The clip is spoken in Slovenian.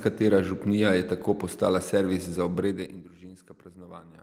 Marsikatera župnija je tako postala servis za obrede in družinska praznovanja.